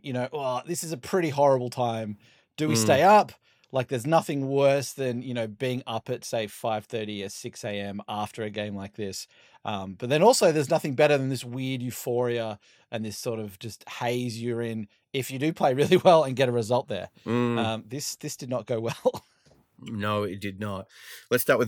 you know, oh, this is a pretty horrible time. Do we mm. stay up? like there's nothing worse than you know being up at say 5.30 or 6 a.m after a game like this um, but then also there's nothing better than this weird euphoria and this sort of just haze you're in if you do play really well and get a result there mm. um, this this did not go well no it did not let's start with